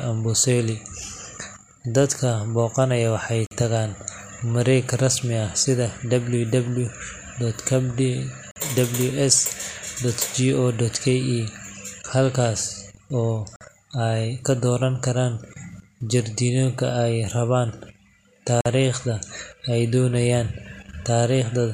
Amboseli. Dadka booqanaya waxay tagaan mareegta rasmiga ah sida www.kws.go.ke, halkaas oo ay ka dooran karaan jardiinka ay rabaan, taariikhda ay doonayaan, tirada